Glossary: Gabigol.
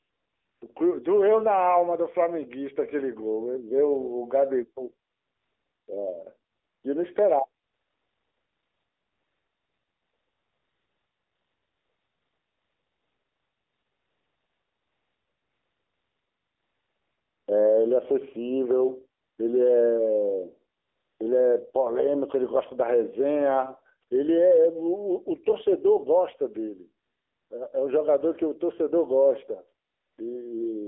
O Cru- Doeu na alma do flamenguista aquele gol. Ele Vê o, o Gabigol. É, E eu não esperava. É, Ele é acessível, ele é, ele é polêmico, ele gosta da resenha. Ele é. O, o torcedor gosta dele. É, é um jogador que o torcedor gosta. E,